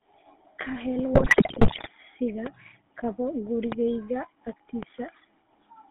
ka hel wax iibsiga kabo gurigayga agtiisa